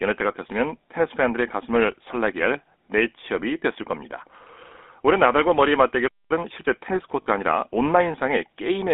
연애 때 같았으면 테니스 팬들의 가슴을 설레게 할 매치업이 됐을 겁니다. 올해 나달과 머리의 맞대결은 실제 테니스 코트가 아니라 온라인상의 게임에서